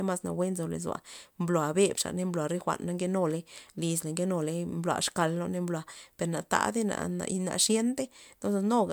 mas nawue nzo lozoa' mblo'a beb xaney mblo'a re jwa'n ta nkenu ley liz ley nkenuley mblo ezkal loney mbloa per na tadey na xientey entonzes nuga